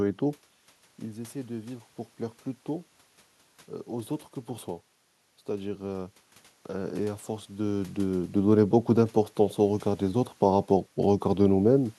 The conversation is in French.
et tout, ils essaient de vivre pour plaire plutôt euh, aux autres que pour soi. C'est-à-dire, euh, euh, et à force de, de, de donner beaucoup d'importance au regard des autres par rapport au regard de nous-mêmes,